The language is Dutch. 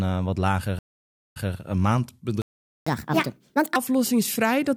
eh, wat lager maandbedrag af en toe. Want aflossingsvrij, dat